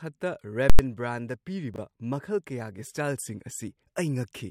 ꯍꯠꯇ Ray-Ban brand ꯄꯤꯔꯤꯕ ꯃꯈꯜ ꯀꯌꯥꯒꯤ ꯁ꯭ꯇꯥꯏꯜꯁꯤꯡ ꯑꯁꯤ ꯑꯩ ꯉꯛꯈꯤ